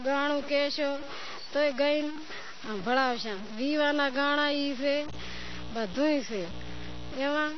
گھنڑو کہیشو تو کائیں نی ہنبھڑائیشاں ویواہ زاں ہگائی سے بدہوں ئی سے ایواں